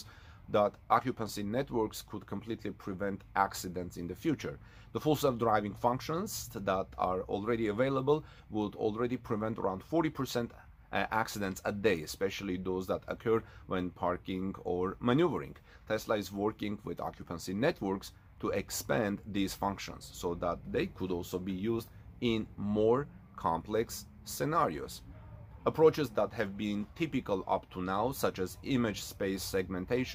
that occupancy networks could completely prevent accidents in the future. The full self-driving functions that are already available would already prevent around 40% uh, accidents a day, especially those that occur when parking or maneuvering. Tesla is working with occupancy networks to expand these functions so that they could also be used in more complex scenarios. Approaches that have been typical up to now, such as image space segmentations